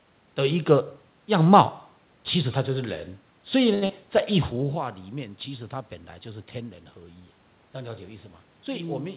的一个样貌，其实它就是人，所以呢，在一幅画里面，其实它本来就是天人合一啊。这样了解意思吗？所以我们